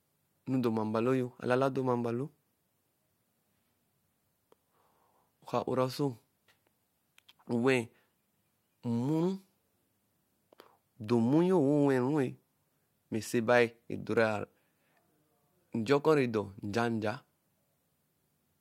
onu odoma mbalo yo; alala odoma mbalo. Oka ura oso. wɛ mmɔ do mmu yo wɛ owɛru-e. Mɛ osii bai nedori-a ɔkɔ rɛ ɛdɔ nja-nja.